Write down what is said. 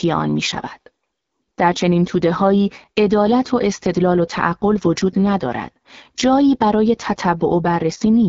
آن می شود. در چنین توده هایی عدالت و استدلال و تعقل وجود ندارد. جایی برای تتبع و بررسی